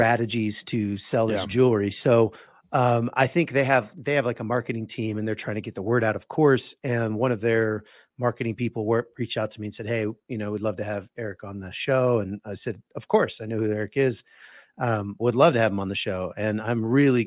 strategies to sell this yeah. jewelry. So um, I think they have they have like a marketing team and they're trying to get the word out, of course. And one of their marketing people were, reached out to me and said, "Hey, you know, we'd love to have Eric on the show." And I said, "Of course, I know who Eric is. Um, would love to have him on the show." And I'm really